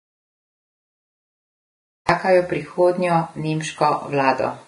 čakajo prihodnjo nemško vlado?